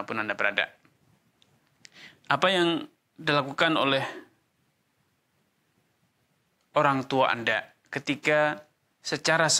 Anda berada. Apa yang dilakukan oleh orang tua Anda ketika secara